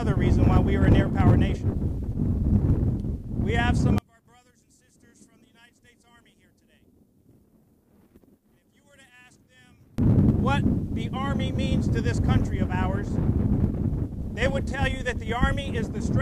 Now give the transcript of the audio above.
reason why we are an air power nation. We have some of our brothers and sisters from the United States Army here today. And if you were to ask them what the Army means to this country of ours, they would tell you that the Army is the strength